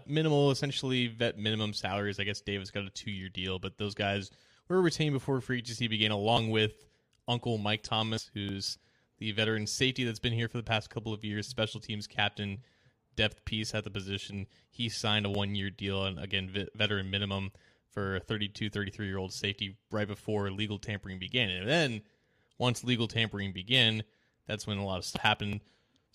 minimal, essentially vet minimum salaries. I guess Davis got a two-year deal, but those guys were retained before free agency began, along with Uncle Mike Thomas, who's the veteran safety that's been here for the past couple of years, special teams captain, depth piece at the position. He signed a one year deal, and again, veteran minimum for a 32, 33 year old safety right before legal tampering began. And then once legal tampering began, that's when a lot of stuff happened,